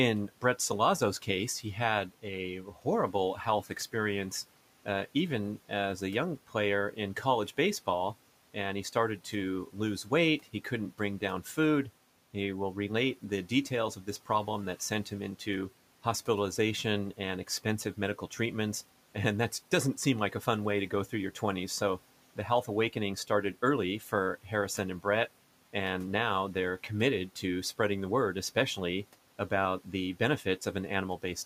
in Brett Sollozo's case, he had a horrible health experience, uh, even as a young player in college baseball, and he started to lose weight. He couldn't bring down food. He will relate the details of this problem that sent him into hospitalization and expensive medical treatments. And that doesn't seem like a fun way to go through your 20s. So the health awakening started early for Harrison and Brett, and now they're committed to spreading the word, especially about the benefits of an animal based